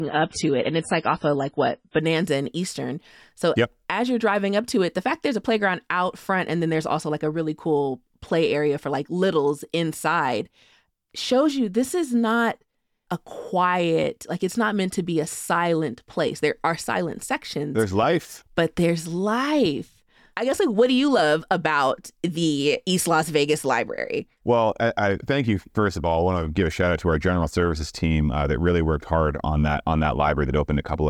up to it, and it's like off of like what Bonanza and Eastern. So yep. as you're driving up to it, the fact there's a playground out front and then there's also like a really cool play area for like littles inside shows you this is not a quiet, like it's not meant to be a silent place. There are silent sections. There's life. But there's life. I guess, like, what do you love about the East Las Vegas Library? Well, I, I thank you first of all. I want to give a shout out to our general services team uh, that really worked hard on that on that library that opened a couple